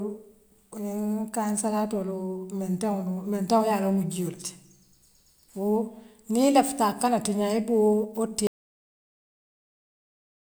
ko nin kaani salaatooluu minteŋool minteŋool yaa loŋ wool muŋ jiool leti woo niŋ i lafitaa a kana tiňaa ibewoo woo